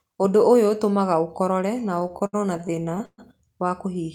Ũndũ ũyũ ũtũmaga ũkorore na ũkorwo na thĩna wa kũhuhia.